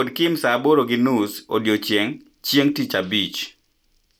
kod Kim saaaboro gi nus odiechieng' chieng' tich abich.